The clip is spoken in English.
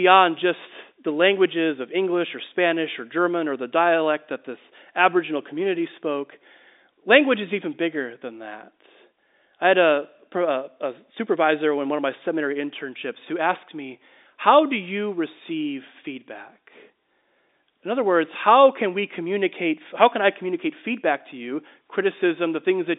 beyond just the languages of English or Spanish or German or the dialect that this Aboriginal community spoke, language is even bigger than that. I had a, a, a supervisor in one of my seminary internships who asked me, How do you receive feedback? In other words, how can we communicate, how can I communicate feedback to you, criticism, the things that